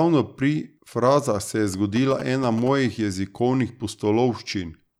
ravno pri frazah se je zgodila ena mojih jezikovnih pustolovščin.